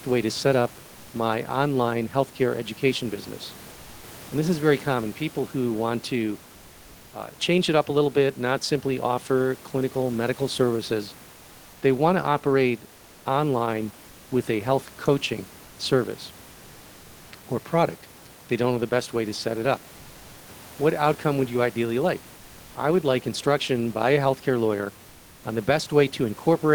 way to set up my online healthcare education business. And this is very common. People who want to uh, change it up a little bit, not simply offer clinical medical services, they want to operate online with a health coaching service or product. They don't know the best way to set it up. What outcome would you ideally like? I would like instruction by a healthcare lawyer on the best way to incorporate.